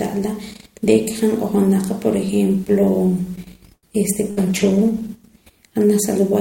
la re'ka han ojonoq qa por ejemplo este pan choo janaj sa lugar